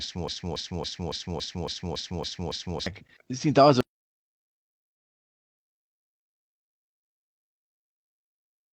élőknek, szinte azonos